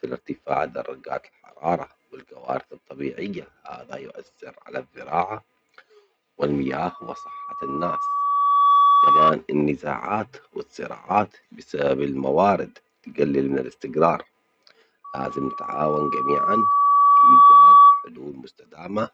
ارتفاع درجات الحرارة والكوارث الطبيعية، هذا يؤثر على الزراعة والمياه وصحة الناس، كمان النزاعات والصراعات بسبب الموارد تجلل من الاستجرار ، لازم نتعاون جميعًا لإيجاد حلول مستدامة